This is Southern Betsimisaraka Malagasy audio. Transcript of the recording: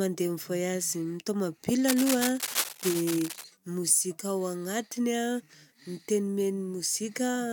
mi-voyage amin'ny tomobile aloha a, dia mozika ao agnatiny a. Miteno- miheno mozika aho